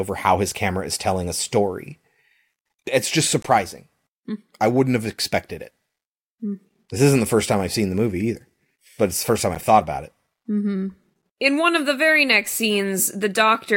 over how his camera is telling a story. It's just surprising. Mm. I wouldn't have expected it. Mm. This isn't the first time I've seen the movie either, but it's the first time I've thought about it. Mm-hmm. In one of the very next scenes, the doctor